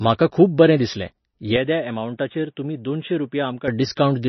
म्हाका खूब बरें दिसलें, येद्या ऍमावण्टाचेर तुमी दोनशीं रुपया आमकां डिस्कावंट